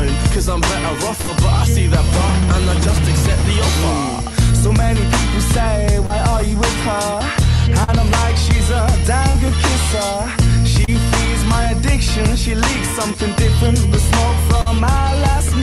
cause I'm better off her But I see that bar and I just accept the offer So many people say, why are you with her? And I'm like, she's a damn good kisser She feeds my addiction, she leaks something different The smoke from my last